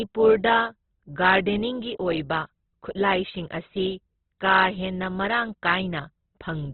ꯃꯅꯤꯄꯨꯔꯗ ꯒꯥꯔꯗꯦꯅꯤꯡꯒꯤ ꯑꯣꯏꯕ ꯈꯨꯠꯂꯥꯏꯁꯤꯡ ꯑꯁꯤ ꯀꯥ ꯍꯦꯟꯅ ꯃꯔꯥꯡ ꯀꯥꯏꯅ ꯐꯪꯗꯦ꯫